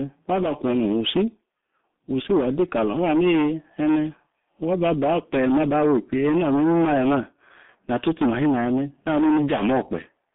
waba kwanong wusi, wusi wade kalong, wa neeye e̱ne̱ waba ba kpeem awu ichwi. Eena me mime ayana. Na tsotsi machine ayame, nani jamb mo̱o̱ kpe,